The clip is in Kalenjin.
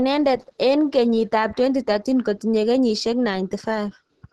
inedet en keyit ap 2013 kotinye keyisiek 95.